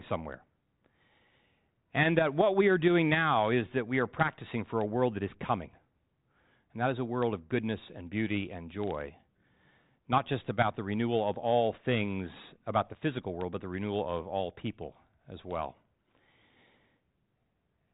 somewhere. And that what we are doing now is that we are practicing for a world that is coming. And that is a world of goodness and beauty and joy. Not just about the renewal of all things, about the physical world, but the renewal of all people as well.